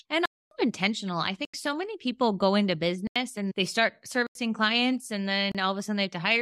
And intentional. I think so many people go into business and they start servicing clients and then all of a sudden they have to hire